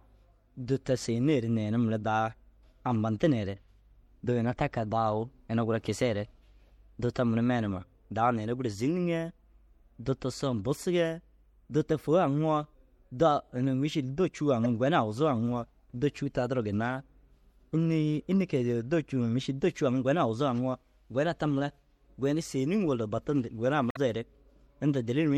dô ta sêyineere neere mire daa ampa ntineere dô ina ta kaa daa au ina gura kiseere dô ta mura maana huma daa neere gûro zîniŋee dô ta soom busugee dô ta fôu haŋuŋoo dô-a inii mîšil dô cûu haŋum gona aguzuu haŋuŋoo dô cûu ta duro ginna înnii înni kee yoo dô cûu na mîšil dô cûuwaa mire gona aguzuu haŋuŋoo gona ta mura goni sêeniŋ walla batan dir gonaa mura nuuzeere inta dêlil ma